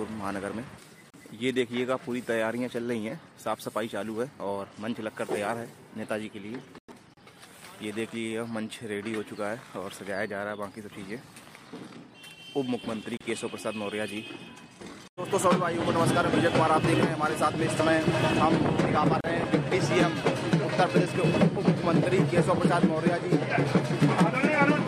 महानगर में ये देखिएगा पूरी तैयारियां चल रही हैं साफ सफाई चालू है और मंच लगकर तैयार है नेताजी के लिए ये देख लीजिएगा मंच रेडी हो चुका है और सजाया जा रहा है बाकी सब चीज़ें उप मुख्यमंत्री केशव प्रसाद मौर्य जी दोस्तों सभी भाइयों को नमस्कार विजय कुमार आप देख रहे हैं हमारे साथ में इस समय हम दिखा पा रहे हैं deputy C M Uttar Pradesh के उप मुख्यमंत्री केशव प्रसाद मौर्य जी